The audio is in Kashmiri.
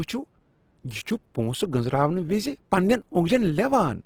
وُچھِو۔ یہِ چُھ پۄنٛسہٕ گٔنزراونہٕ وِزِ پننیٚن اوٚنٛگجن لیوان۔